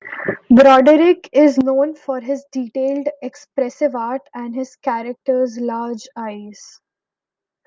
Broderick is known for his detailed, expressive art, and his characters' large eyes.